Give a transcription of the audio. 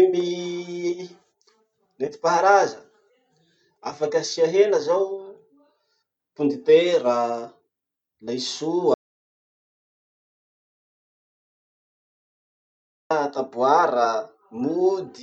netim-paharaza afaky asia hena zao: pondetera, laisoa, taboara, mody.